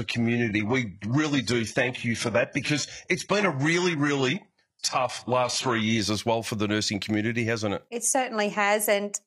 a community, we really do thank you for that because it's been a really, really tough last three years as well for the nursing community, hasn't it? It certainly has. And,